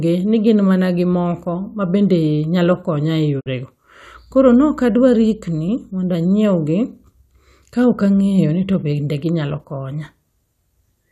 Ni gin mana gi moko ma bende nyalo konya e yore go. Koro nokadwa rikni mondanyiew gi ka okang'eyo ni to bende ginyalo konya,